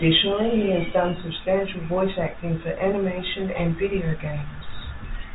Additionally, he has done substantial voice acting for animation and video games.